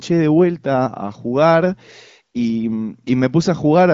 de vuelta a jugar Y, y me puse a jugar